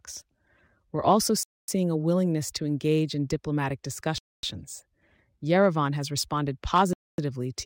talks. We're also seeing a willingness to engage in diplomatic discussions. Yerevan has responded positively to